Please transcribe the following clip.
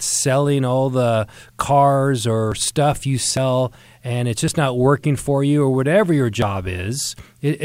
selling all the cars or stuff you sell and it's just not working for you or whatever your job is, it,